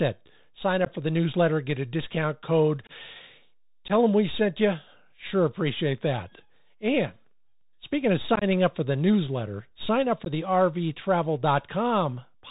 said, sign up for the newsletter, get a discount code. Tell them we sent you. Sure appreciate that. And speaking of signing up for the newsletter, sign up for the rvtravel.com